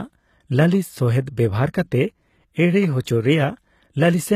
ᱞᱟᱹᱞᱤᱥ ᱥᱚᱦᱮᱫ ᱵᱮᱣᱦᱟᱨ ᱠᱟᱛᱮ ᱮᱲᱮ ᱦᱚᱪᱚ ᱨᱮᱭᱟᱜ ᱞᱟᱹᱞᱤᱥᱮᱢ